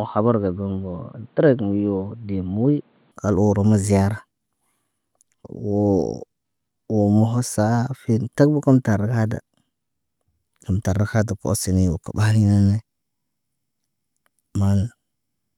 habar ha zɔŋgɔ, trek kən yod de muy kal oro me ziara. Wo, o mo̰ saa fi, fin tag mukum tar hada. Kem tar had kɔsɲe ke ɓay ɲene, man,